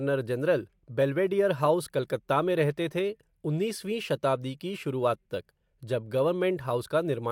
governor general, Belvedere House, Calcutta में रहते थे, उन्नीसवीं शताब्दी की शुरुआत तक, जब गवर्नमेंट हाउस का निर्माण